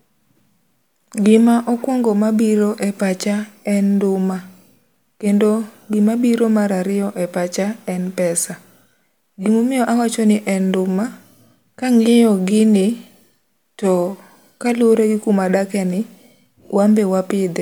Gima okwongo ma biro e pacha en nduma. Kendo gima biro mar ariyo e pacha en pesa. Gima omiyo awacho ni en nduma, ka angýo gini to kaluwore gi kuma wadake ni, to wan be wapidhe,